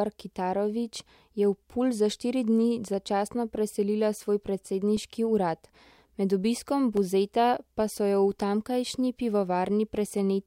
Kitarović je v Pulj za štiri dni začasno preselila svoj predsedniški urad, med obiskom Buzeta pa so jo v tamkajšnji pivovarni presenetili